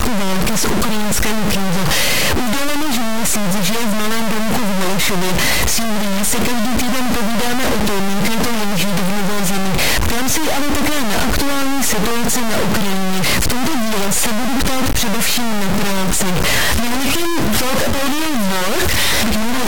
války z ukrajinského Kijeva. Už déle než měsíc žije v malém domku v Holešově. S Julií si každý týden povídáme o tom, jaké to je žít v nové zemi. Ptám se jí ale také na aktuální situaci na Ukrajině. V tomto díle se budu ptát především na práci. Now we can talk about your work. Julie,